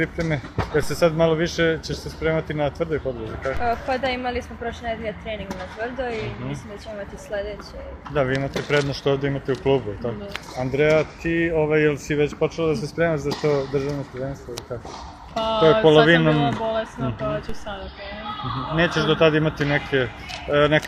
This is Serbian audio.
pripreme, jer se sad malo više ćeš se spremati na tvrdoj podlozi, kako? E, pa da, imali smo prošle nedelje trening na tvrdoj i mm -hmm. mislim da ćemo imati sledeće. Da, vi imate prednost što ovde imate u klubu, tako? Da. Andreja, ti, ovaj, jel si već počela da se spremaš za to državno prvenstvo ili kako? Pa, to je polovinom... sad sam bila bolesna, pa mhm. ću sada krenuti. Mhm. Nećeš do tada imati neke, e, neka